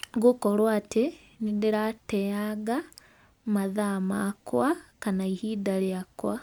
gũkorwo atĩ, nĩ ndĩrateyanga mathaa makwa kana ihinda rĩakwa.